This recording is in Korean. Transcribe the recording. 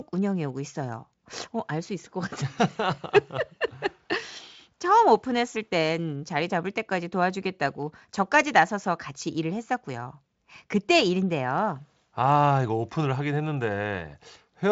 운영해 오고 있어요. 어, 알 수 있을 것 같아. 처음 오픈했을 땐 자리 잡을 때까지 도와주겠다고 저까지 나서서 같이 일을 했었고요. 그때 일인데요. 아, 이거 오픈을 하긴 했는데